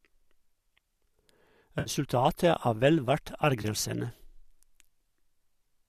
Resultatet er vel verdt ergrelsene.